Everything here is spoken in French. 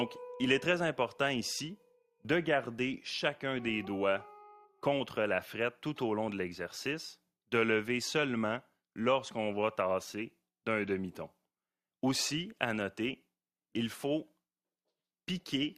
Donc, il est très important ici de garder chacun des doigts contre la frette tout au long de l'exercice, de lever seulement lorsqu'on va tasser d'un demi-ton. Aussi, à noter, il faut piquer